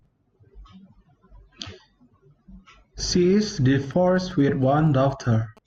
She is divorced with one daughter.